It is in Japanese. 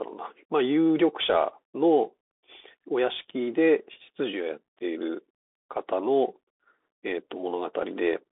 ろうな。まあ、有力者のお屋敷で執事をやっている方の、えっと、物語で。